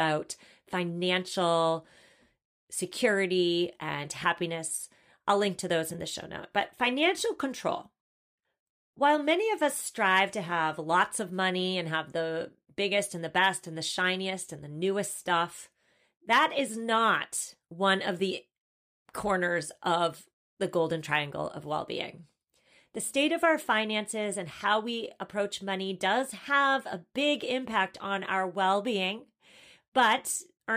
about financial security and happiness I'll link to those in the show note. But financial control. While many of us strive to have lots of money and have the biggest and the best and the shiniest and the newest stuff, that is not one of the corners of the golden triangle of well being. The state of our finances and how we approach money does have a big impact on our well being, but